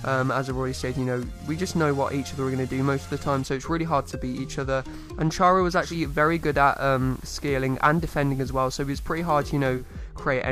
um, as I've already said, you know, we just know what each other are going to do most of the time, so it's really hard to beat each other. And Charo was actually very good at um, scaling and defending as well, so it was pretty hard to, you know, create